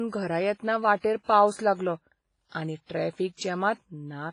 घरा येतना वाटेर पावस लागलो, आनी ट्रॅफीक जॅमांत नाका